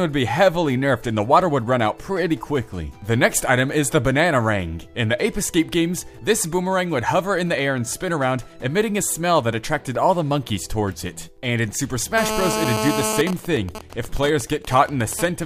would be heavily nerfed and the water would run out pretty quickly. The next item is the banana rang. In the Ape Escape games, this boomerang would hover in the air and spin around, emitting a smell that attracted all the monkeys towards it. And in Super Smash Bros it'd do the same thing. If players get caught in the scent of